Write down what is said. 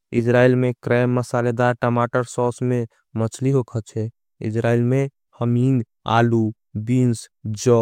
इजरायल में क्रेम मसाले। दा टमाटर सॉस में मचली हो खत छे जरायल में हमीन। आलू, बीन्स, जॉव